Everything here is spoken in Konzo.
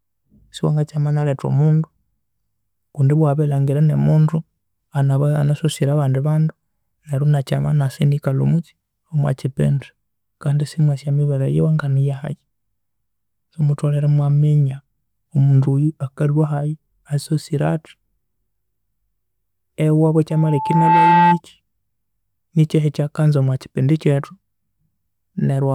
Siwangakyaminaletha omundu kundi ibwa wabirilhangira inimundu anaba anasosire abandi bandu neru inakyaminasa inikalha omukyi omwakyipindi kandi isimwasi emibere yiwe nganiyahayi. Mutholere imwaminya, omundu oyu akalhwa hayi, asosire athi, ewabu ekyamaleka inalhwayu nikyi, nikyahi ekyakanza omwakyipindi kyethu, neru